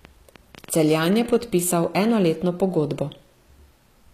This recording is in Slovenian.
Celjan je podpisal enoletno pogodbo.